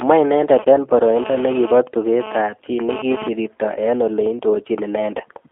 Kimwa inendet eng boroindo nekibo tupet ab chi nekisirirto eng oleondojin inendet.